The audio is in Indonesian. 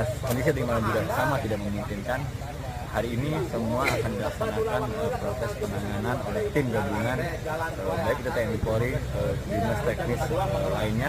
kondisi tadi malam juga sama tidak memungkinkan. Hari ini semua akan dilaksanakan uh, proses penanganan oleh tim gabungan uh, baik itu TNI Polri, uh, dinas teknis uh, lainnya.